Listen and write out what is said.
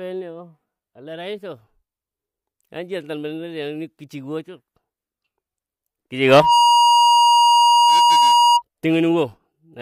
benəniyo a lara nyo so kəshi gɔ wo so, kəshigo bən nə keshi, tɨngənɔ wo na